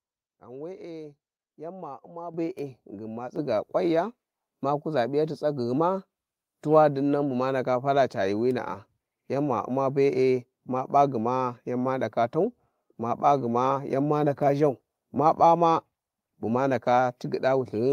ghan we`e yan ma u`ma be`e ghingin matsiga kwanya ma kuza p`iyat, tsagyighuma tuwa ndinnan bu ma ndaka fala a yuuwina ayan ma u`ma be`e ma p`a gma yan ma ndaka tun ma p`agma yama naka njoghn ma bama ghma naka buma ndaka tigyi da wulthinghum